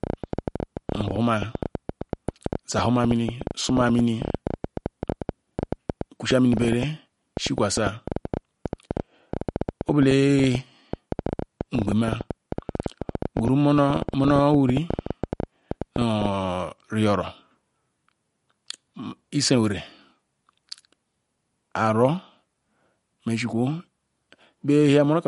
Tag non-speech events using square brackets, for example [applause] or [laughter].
whorna nzarhohoma mini nsumamini nkwushia mini bere shikwashia obele aye ngwema ngweru monorwiri [noise] nu riyoror iscwera [noise] aru yisikwo be yehiamono